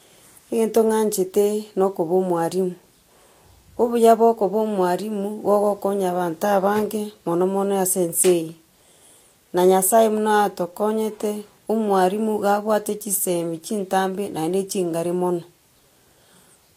Egento ng'anchete nokoba omwalimu, obuya bwokoba omwalimu, gogokonya abanto abange mono mono ase ense eye. Na nyasaye buna atokonyete omwalimu iga abwate chisemi chintambe naende chingare mono,